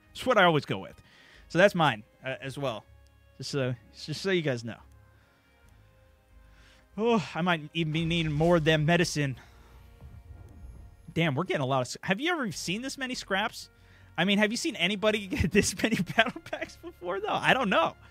It's what I always go with. So that's mine uh, as well. Just so, just so you guys know. Oh, I might even be needing more of them medicine. Damn, we're getting a lot of... Have you ever seen this many scraps? I mean, have you seen anybody get this many battle packs before, though? I don't know.